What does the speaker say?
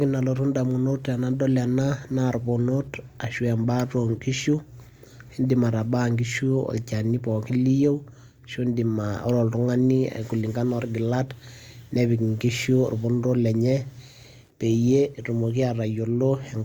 nalotu indamunot tenadol ena, naa irponot ashu embaata onkishu, idim atabaa nkishu olchani pookin liyieu, ashu idim oltung'ani kulingana orgilat, nepik inkishu orponoto lenye, peyie etumoki atayiolo